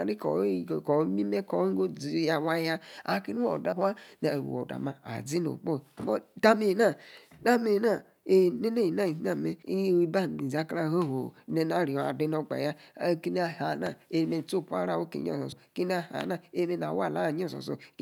huni kor. imime. kor winggo zeya. waya. aki ni. awu. odor-afor. odor amer. azi-no-okpoyi tamer-ena. ena-na aliname. ebah alimi-zakley ahor-ha oh. na-ron. adeno-ogbaya. akena. aha ana enei-itie opua. arah awikiyin-osor-sor,-keni. aha-ana.